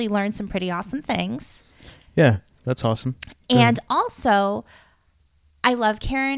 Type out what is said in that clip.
learned some pretty awesome things. Yeah, that's awesome. And also, I love Karen